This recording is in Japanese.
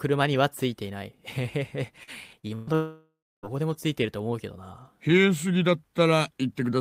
車にはついていないへへへ今こでもついてると思うけどな冷えすぎだったら言ってくだ